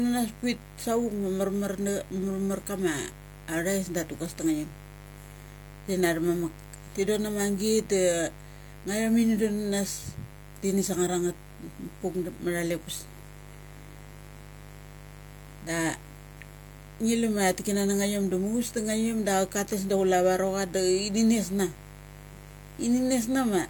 donnasnas pit savukma marmar na marmar kama thais ta tugas tang aiom. In thamamuk ti don ama git da ngiom da auk ka tes da chule a va rocha da ini nes na. Ini nes na nia